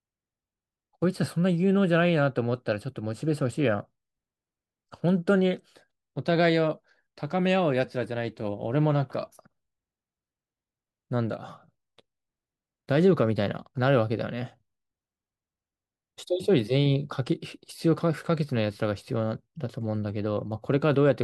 こいつらそんな有能じゃないなと思ったら、ちょっとモチベーション欲しいやん。本当に、お互いを高め合うやつらじゃないと、俺もなんか、なんだ、大丈夫かみたいな、なるわけだよね。一人一人全員かけ、必要か不可欠なやつらが必要なだと思うんだけど、まあ、これからどうやって